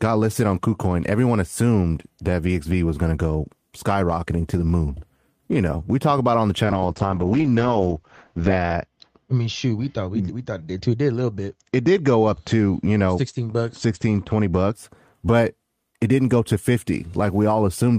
got listed on KuCoin, everyone assumed that VXV was going to go skyrocketing to the moon. You know, we talk about it on the channel all the time, but we know that I mean, shoot, we thought we mm. we thought it did too. It did a little bit. It did go up to you know sixteen bucks, 16, 20 bucks, but it didn't go to 50 like we all assumed